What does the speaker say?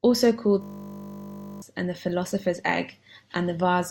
Also called the Philosopher's Egg, and the Vase of